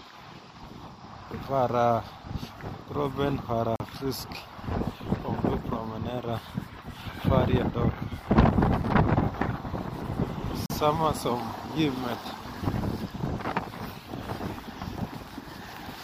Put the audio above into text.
for a Groben for a Frisk from the Promenera Dog Summer some ये math